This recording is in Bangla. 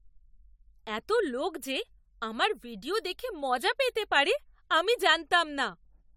এত লোক যে আমার ভিডিও দেখে মজা পেতে পারে আমি জানতাম না!